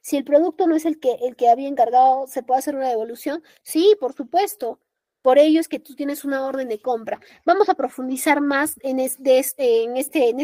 Si el producto no es el que, el que había encargado, ¿se puede hacer una devolución? Sí, por supuesto. Por ello es que tú tienes una orden de compra. Vamos a profundizar más en este, en este, en